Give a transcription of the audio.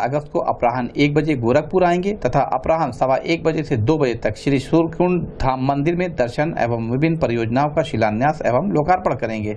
अगस्त को अपराहन एक बजे गोरखपुर आएंगे तथा अपराहन सवा एक बजे से दो बजे तक श्री सूर्यकुंड धाम मंदिर में दर्शन एवं विभिन्न परियोजनाओं का शिलान्यास एवं लोकार्पण करेंगे